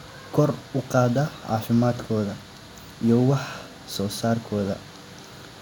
kor u qaadda caafimaadkooda iyo wax soo saarkooda.